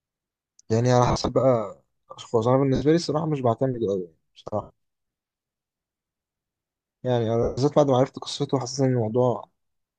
يعني على حسب بقى الأشخاص أنا بالنسبة لي الصراحة مش بعتمد أوي يعني بصراحة يعني أنا بالذات بعد ما عرفت قصته حسيت إن الموضوع